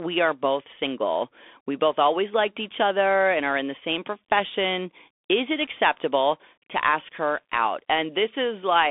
we are both single. We both always liked each other and are in the same profession. Is it acceptable to ask her out? And this is like